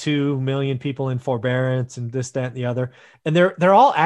million people in forbearance and this, that, and the other. And they're they're all